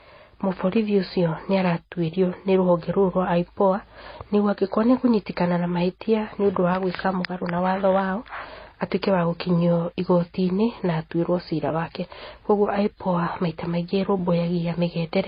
mũborithi ũcio nĩaratuĩrio nĩ rũhonge rũrũ rwa IPOA nĩgwo angĩkorwo nĩ ekunyitĩkana na mahĩtia nĩũndũ wa gwĩka mũgarũ na watho wao, atuĩke wa gũkinyio igoti-inĩ na atuĩrwo ciira wake. Kwogwo IPOA maita maingĩ ĩrũmbũyagia mĩgendere